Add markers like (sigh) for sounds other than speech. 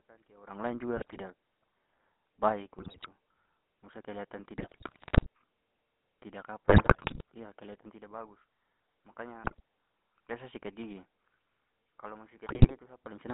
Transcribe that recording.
(unintelligible) orang lain juga tidak baik begitu. (unintelligible) kelihatan tidak- tidak (hesitation) kelihatan tidak bagus. Makanya biasa sikat gigi. Kalau mau sikat gigi itu sa paling senang